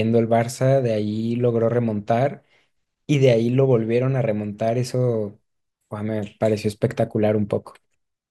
el Barça, de ahí logró remontar y de ahí lo volvieron a remontar. Eso guau, me pareció espectacular un poco.